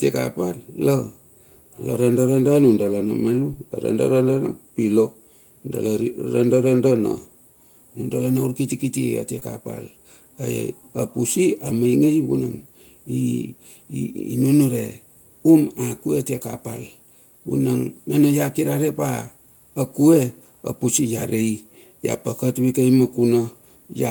atie ka pal, la randa randa nundala namalu la randa, randa na pilo lalik randa randa nundala na urkiti kiti atie ka pal. Ai pusi amaingei vunang i nunure um a kue tie ka pal, vunang nana ia kira re pa akue a pusi ia rei la pakat vikei ma kuna, ia